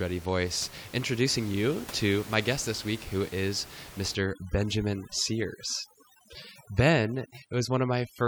ready voice, introducing you to my guest this week, who is Mr. Benjamin Sears. Ben was one of my